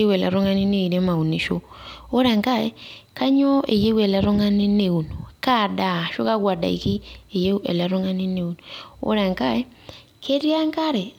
ele tung`ani neirem aunisho. Ore enkae kainyio eyieu ele tung`ani neun, kaa daa ashu kakwa daiki eyieu ele tung`ani neun, ore nkae ketii enkare